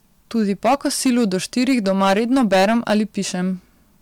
Tudi po kosilu do štirih doma redno berem ali pišem.